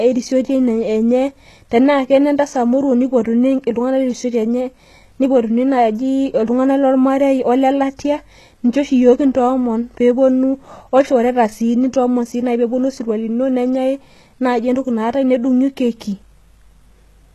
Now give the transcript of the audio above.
erisioti enye, tenaa kene ntasat moruo nipotuni iltung'anak lerisioti enye, nipotuni iltung'anak lormarei welatia niche oshi iyiok kintoomon olchoreta nedung'i keki.